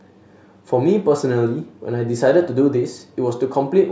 for me personally when I decided to do this it was to complete what